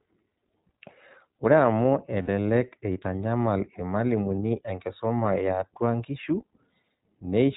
Ore amu elelek eitanyamal irmalimuni enkisuma yeatua nkishu,